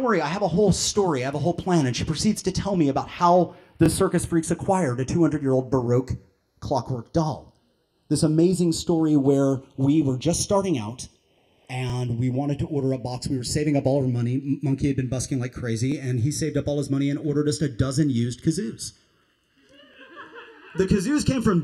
worry. I have a whole story, I have a whole plan. And she proceeds to tell me about how the circus freaks acquired a 200 year old Baroque clockwork doll. This amazing story where we were just starting out and we wanted to order a box. We were saving up all our money. Monkey had been busking like crazy, and he saved up all his money and ordered us a dozen used kazoos. the kazoos came from